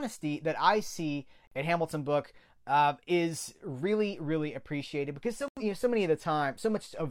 honesty that I see at Hamilton Book uh, is really, really appreciated because so, you know, so many of the time, so much of